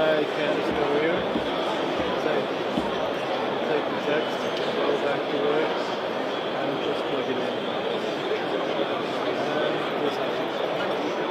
can just go here, take, take the text, go back to it, and just plug it in.